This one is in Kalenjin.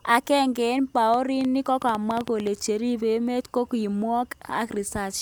Agenge en paorinik kokamwa kole cheripe emet kokimwak ak risasiat.